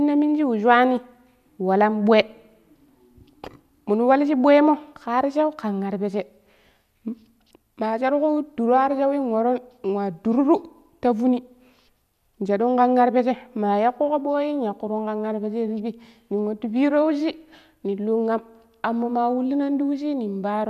shine minji shuni walan ɓue minu walji ɓue mo ka arshau kan arpeshe, ma shaduka wu duro arshau waran wa duru ta funi shadun kan arpshei ma yakuko bue nyako arpeshei ti bii ning wattu piro wuji ning lun am, ammo ma wulinan ni wuji nin paaron